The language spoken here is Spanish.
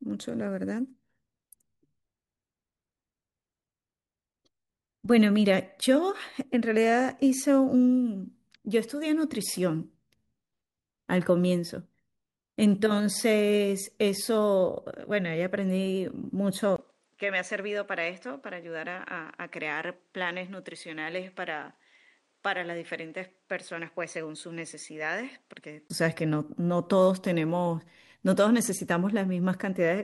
mucho, la verdad. Bueno, mira, yo en realidad hice un, yo estudié nutrición. al comienzo. Entonces, eso, bueno, ahí aprendí mucho que me ha servido para esto, para ayudar a, a- a crear planes nutricionales para, para las diferentes personas, pues según sus necesidades, porque tú sabes que no, no todos tenemos, no todos necesitamos las mismas cantidades de